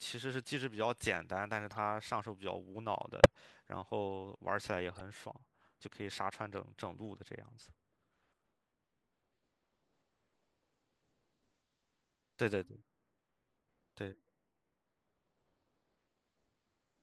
其实是机制比较简单，但是它上手比较无脑的，然后玩起来也很爽，就可以杀穿整整路的这样子。对对对对